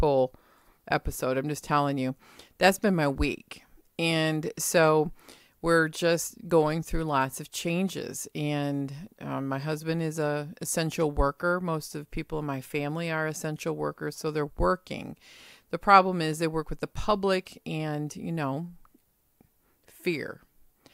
whole episode. I'm just telling you, that's been my week. And so we're just going through lots of changes. And um, my husband is a essential worker. Most of people in my family are essential workers, so they're working. The problem is they work with the public and, you know, fear